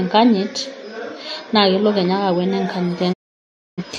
eng'anyit, naa kelo Kenya ake aaku eneng'anyi,